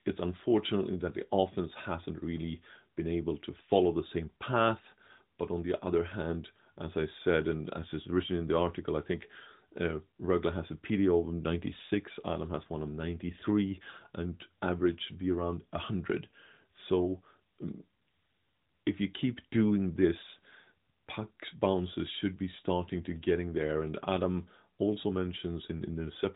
it's unfortunately that the offense hasn't really been able to follow the same path, but on the other hand, as I said and as is written in the article, I think uh, Rögle has a PDO of 96, Adam has one of 93, and average should be around 100. So um, if you keep doing this, pucks bounces should be starting to getting there. And Adam also mentions in, in a separate